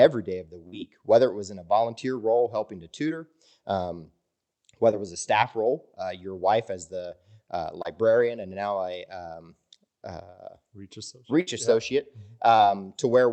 every day of the week, whether it was in a volunteer role helping to tutor, um, whether it was a staff role, uh, your wife as the uh, librarian and now a um, uh, reach associate, reach associate yeah. Mm-hmm. um, to where